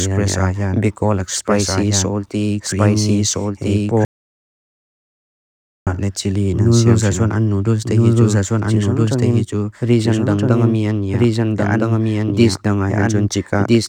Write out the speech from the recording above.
ania. Bicol express ania. Spicy, salty, creamy. Pork, tina. Noodles adobo. An noodles te hi tu. Chisong chongin. Rizang dang dang ania. An dish dang ania.